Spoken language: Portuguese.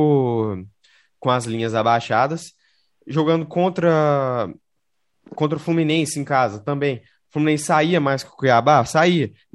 jogou com as linhas abaixadas jogando contra contra o Fluminense em casa também. O Fluminense saía mais que o Cuiabá, saía,